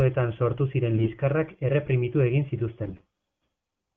orduetan sortu ziren liskarrak erreprimitu egin zituzten.